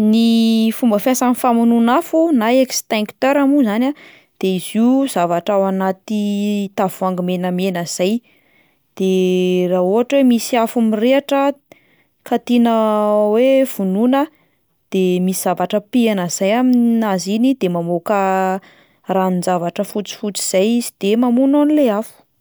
Ny fomba fiasan'ny famonoana afo na extincteur moa zany a de izy io zavatra ao anaty tavoahangy menamena zay, de raha ohatra hoe misy afo mirehatra ka tiana hoe vonoina de misy zavatra